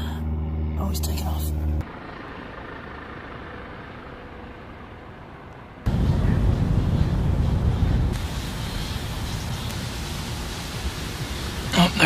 Oh, he's taking off. Oh, there